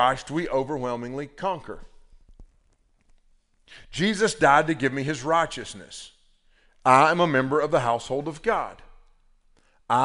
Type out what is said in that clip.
Christ, we overwhelmingly conquer. Jesus died to give me his righteousness. I am a member of the household of God. I